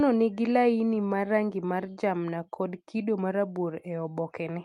no nigi laini ma rangi mar jamna kod kido marabuor e obokne.